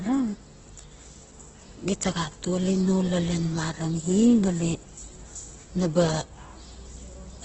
mareng gita xa tuali no lalan mareng ye ngali naba